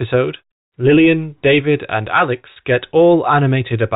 episode, Lillian, David, and Alex get all animated about